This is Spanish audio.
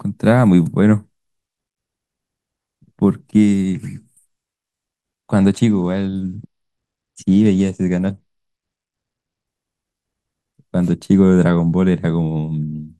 encontraba muy bueno, porque cuando chico, igual, sí veía ese canal. Cuando chico, Dragon Ball era como mm,